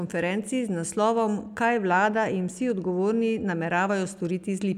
konferenci z naslovom Kaj vlada in vsi odgovorni nameravajo storiti z